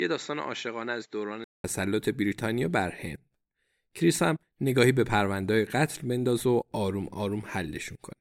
یه داستان عاشقانه از دوران تسلط بریتانیا بر هند. کریس هم نگاهی به پرونده قتل بنداز و آروم آروم حلشون کنه.